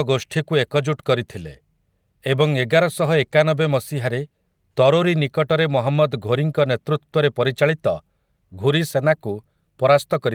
ଗୋଷ୍ଠୀକୁ ଏକଜୁଟ କରିଥିଲେ ଏବଂ ଏଗାରଶହଏକାନବେ ମସିହାରେ ତରୋରୀ ନିକଟରେ ମହମ୍ମଦ୍ ଘୋରୀଙ୍କ ନେତୃତ୍ୱରେ ପରିଚାଳିତ ଘୁରି ସେନାକୁ ପରାସ୍ତ